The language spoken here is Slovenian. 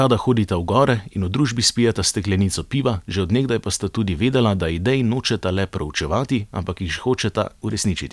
rada hodita v gore in v družbi spijeta steklenico piva, že od nekdaj pa sta tudi vedela, da idej nočeta le proučevati, ampak jih hočeta uresničiti.